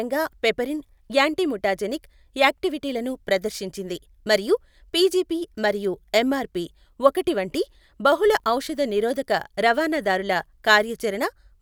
piperine antimutagenic యాక్టివిటీలను ప్రదర్శించింది మరియు పి జిపి మరియు ఎంఆర్ పి ఒకటి వంటి బహుళఔషధ నిరోధక రవాణాదారుల కార్యాచరణ